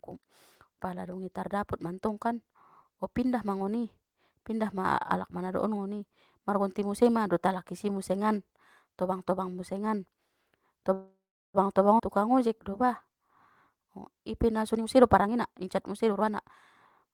pala dungi tardapot mantong kan bo pindah mangoni pindah ma alak manado on ngoni margonti muse ma dot alak isi musengan tobang-tobang musengan, tobang-tobangon tukang ojek dobah, ipe na soni muse do parangena incat muse do roana